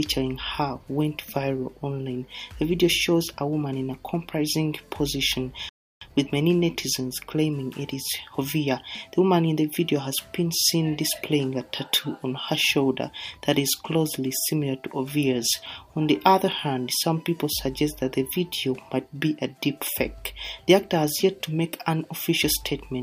featuring her went viral online. The video shows a woman in a compromising position with many netizens claiming it is Oviya. The woman in the video has been seen displaying a tattoo on her shoulder that is closely similar to Oviya's. On the other hand, some people suggest that the video might be a deep fake. The actor has yet to make an official statement